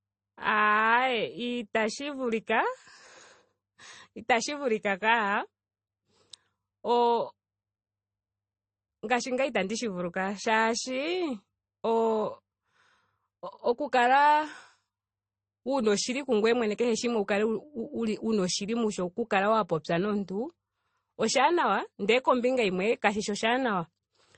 Aaye itashi vulika. itashi vulika kaa. oo ngaashi ngame itandi shi vulu kaa. Shaashi oo- o- okukala wuna oshili kungweye mwene kehe shimwe wu kale wuli wuna oshili musho oku kala wa popya nomuntu. oshaanawa ndele kombinga yimwe kashishi oshaanawa.